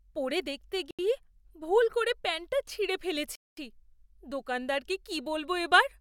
পরে দেখতে গিয়ে ভুল করে প্যান্টটা ছিঁড়ে ফেলেছি। দোকানদারকে কি বলবো এবার?